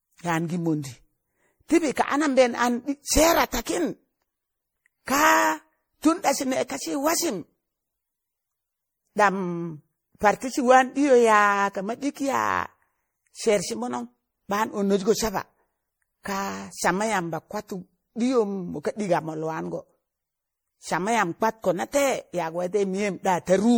yaan gị mọndị, tịbị ka anambẹẹn an ɗi sẹẹra takịn kaa tunɗa sị nẹg kaa sị wasịm ɗam pọrtịsị waan ɗịyọ yaa, kama ɗịk yaa, sẹẹrsị manọm baan ọnasgọ sabọ ka sama yamba kwatụk ɗịyum maga ga ɗi ka mọl waangọ, sama yamb kwatkọ nataịzẹ yag wataịzẹ mịyẹm ɗa tọ rụbu